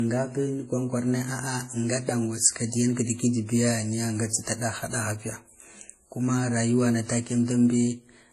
ngabin kwaran kwarane a'a nga dangwai tsika di yan ka digit biya niga nga tsada dah ha da ha biya kuma rayuwana da kigon ɗan be